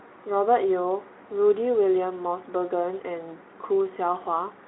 Robert Yeo Rudy William Mosbergen and Khoo Seow Hwa